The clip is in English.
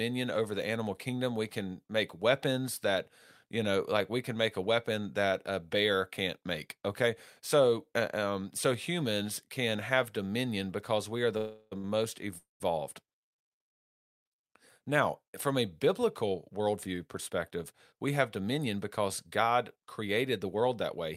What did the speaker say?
dominion over the animal kingdom. We can make weapons that you know like we can make a weapon that a bear can't make okay so uh, um so humans can have dominion because we are the most evolved now from a biblical worldview perspective we have dominion because god created the world that way